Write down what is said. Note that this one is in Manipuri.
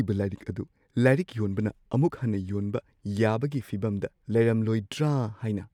ꯑꯔꯤꯕ ꯂꯥꯏꯔꯤꯛ ꯑꯗꯨ ꯂꯥꯏꯔꯤꯛ ꯌꯣꯟꯕꯅ ꯑꯃꯨꯛ ꯍꯟꯅ ꯌꯣꯟꯕ ꯌꯥꯕꯒꯤ ꯐꯤꯚꯝꯗ ꯂꯩꯔꯝꯂꯣꯢꯗ꯭ꯔ ꯍꯥꯏꯅ